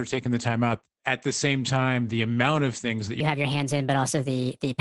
taking the time out at the same time the amount of things that you have your hands in but also the the